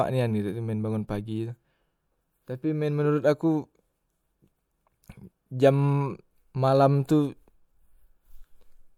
nian kitek tu men bangon pagi tu, tapi men menorot aku jam malam tu